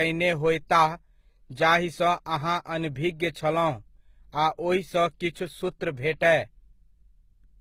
कयने होयताह, जाहिसँ अहाँ अनभिज्ञ छलहुँ आ ओहिसँ किछु सूत्र भेटय।